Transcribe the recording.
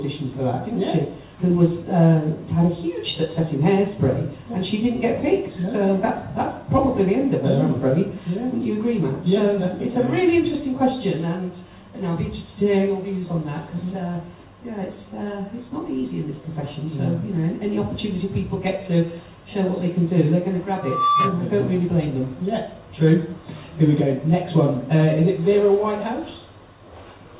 auditioned for that, didn't yeah. she? Who was uh, had a huge success in Hairspray, and she didn't get picked. Yeah. So that's that's probably the end of her, I'm afraid. Wouldn't you agree, Matt? Yeah, so definitely. It's a really interesting question, and, and I'll be interested to hear your views on that because. Uh, yeah, it's uh, it's not easy in this profession. So you know, any opportunity people get to show what they can do, they're going to grab it. Definitely. I don't really blame them. Yeah, true. Here we go. Next one. Uh, is it Vera Whitehouse?